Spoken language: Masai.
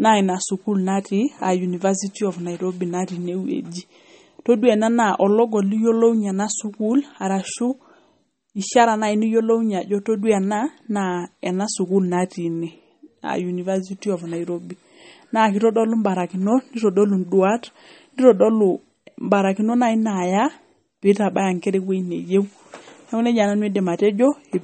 ena sukuul natii aa university of Nairobi etodua tenewueji naa ologo liyiolounye ena sukuul arashu eshara niyiolounye Ajo ore ena naa ena sukuul natii aa university of Nairobi naa kitodolu mbarakinot neitodolu nduat mbarakinot naaji naya pitabaya Nkera ewueji neyieu neeku nejia naaji aidim nanu atejo